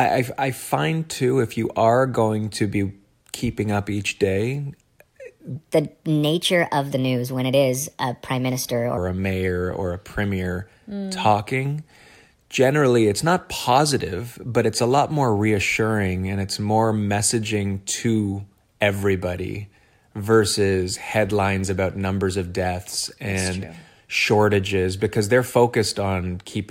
I, I find too, if you are going to be keeping up each day, the nature of the news when it is a prime minister or a mayor or a premier mm. talking generally it's not positive but it's a lot more reassuring and it's more messaging to everybody versus headlines about numbers of deaths and shortages because they're focused on keeping